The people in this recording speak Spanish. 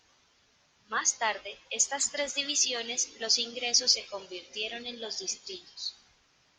Más tarde, estas tres divisiones los ingresos se convirtieron en los distritos.